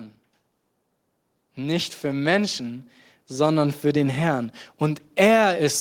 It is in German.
Nicht für Menschen, sondern für den Herrn. Und er ist